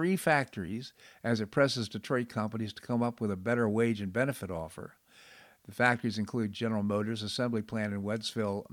factories as it presses Detroit companies to come up with a better wage and benefit offer. The factories include General Motors assembly plant in Wentzville,